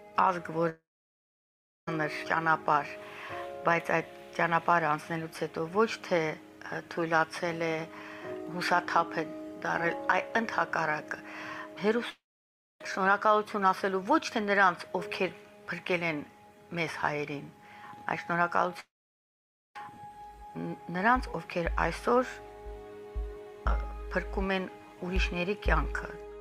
ազգ, որը ծանր ճանապարհ, բայց այդ ճանապարհը անցնելուց հետո ոչ թե թույլացել է հուսաթափ է դարել այ ընդհակարակը հերոսություն շնորհակալություն ասելու ոչ թե նրանց ովքեր փրկել են մեզ հայերին այլ շնորհակալություն նրանց, ովքեր այսօր փրկում են ուրիշների կյանքը։